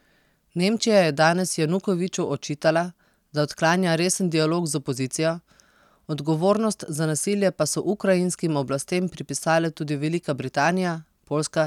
Nemčija je danes Janukoviču očitala, da odklanja resen dialog z opozicijo, odgovornost za nasilje pa so ukrajinskim oblastem pripisale tudi Velika Britanija, Poljska